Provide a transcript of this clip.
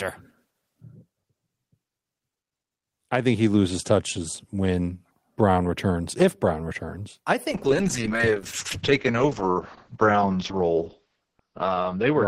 I think he loses touches when Brown returns, if Brown returns. I think Lindsey may have taken over Brown's role um, they were